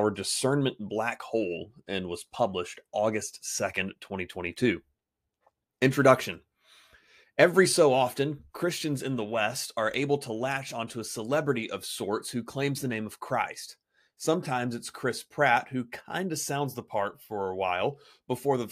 Our Discernment Black Hole and was published August 2nd, 2022. Introduction Every so often, Christians in the West are able to latch onto a celebrity of sorts who claims the name of Christ. Sometimes it's Chris Pratt, who kind of sounds the part for a while before the